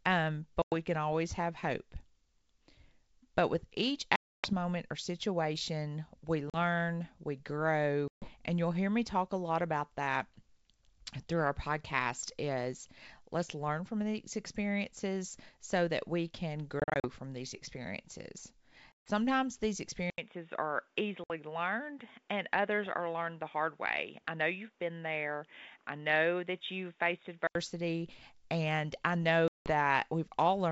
um, but we can always have hope. But with each moment or situation, we learn, we grow, and you'll hear me talk a lot about that through our podcast is Let's learn from these experiences so that we can grow from these experiences. Sometimes these experiences are easily learned and others are learned the hard way. I know you've been there. I know that you've faced adversity and I know that we've all